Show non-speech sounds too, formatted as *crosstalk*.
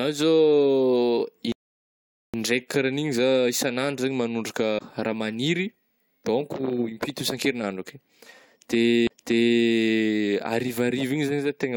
zô *hesitation* indraiky karaha an'igny zah isan'andro manondraka raha magniry daonko impito isan-kerignandro akeo de *hesitation* arivariva igny zany zah tegna